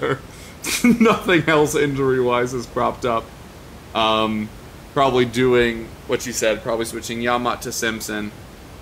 sure nothing else injury wise has cropped up. Um, probably doing what you said, probably switching Janmaat to Simpson,